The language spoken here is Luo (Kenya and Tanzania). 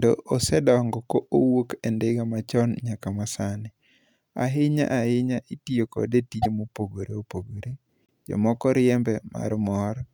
osedongo ko owuok e ndiga machon nyaka ma sani. Ahinya ahinya, itiyo kode e tije mopogore opogore. Jomoko riembe mar mor,